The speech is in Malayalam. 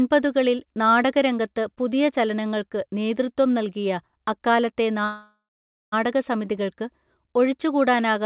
എൺപതുകളിൽ നാടക രംഗത്ത് പുതിയ ചലനങ്ങൾക്ക് നേതൃത്വം നൽകിയ അക്കാലത്തെ നാടക സമിതികൾക്ക് ഒഴിച്ചു കൂടാനാകാത്ത